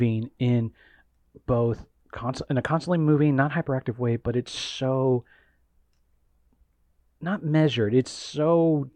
in both constant in a constantly moving, not hyperactive way, but it's so not measured. It's so